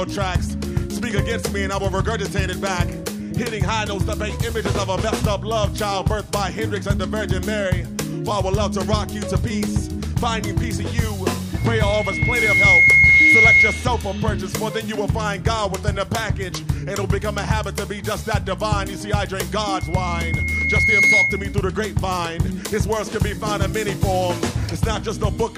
tracks. Speak against me, and I will regurgitate it back. Hitting high notes that paint images of a messed up love child birthed by Hendrix and the Virgin Mary. While we love to rock you to peace, finding peace in you, prayer offers plenty of help. Select yourself a purchase, for then you will find God within the package. It'll become a habit to be just that divine. You see, I drink God's wine. Just hear him talk to me through the grapevine. His words can be found in many forms. It's not just a book,